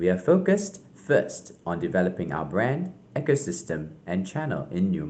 we are focused first on developing our brand ecosystem and channel in new